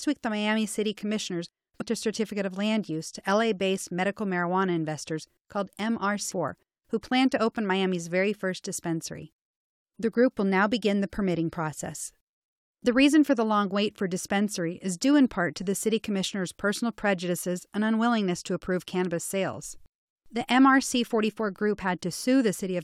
week, the Miami City Commissioners a certificate of land use to LA based medical marijuana investors called MRC 44, who plan to open Miami's very first dispensary. The group will now begin the permitting process. The reason for the long wait for dispensary is due in part to the city commissioner's personal prejudices and unwillingness to approve cannabis sales. The MRC 44 group had to sue the city of